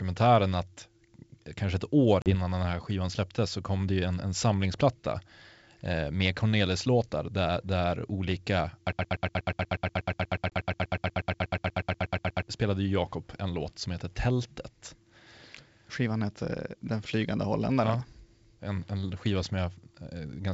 dokumentären att kanske ett år innan den här skivan släpptes så kom det ju en, en samlingsplatta eh, med Cornelis-låtar där, där olika spelade ju Jakob en låt som heter Tältet. Skivan heter Den flygande holländaren. Ja en, en skiva som jag är eh, ganska